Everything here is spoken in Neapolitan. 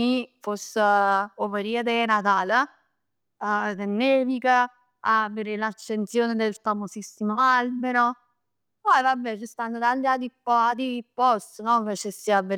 jì foss 'o periodo 'e Natal, che nevica, a verè l'accenzione del famosissimo albero. Poi vabbe ci stanno tanti ati post, no? M' piacess glì 'a